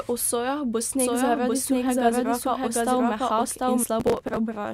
osojah bo sneg zaradi suhega zraka ostal mehak in slabo preobražen.